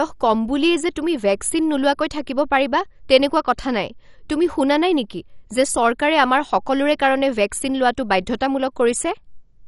কম বুলিয়েই যে তুমি ভেকচিন নোলোৱাকৈ থাকিব পাৰিবা তেনেকুৱা কথা নাই। তুমি শুনা নাই নেকি যে চৰকাৰে আমাৰ সকলোৰে কাৰণে ভেকচিন লোৱাটো বাধ্যতামূলক কৰিছে?